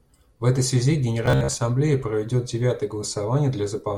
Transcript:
В этой связи Генеральная Ассамблея проведет девятое голосование для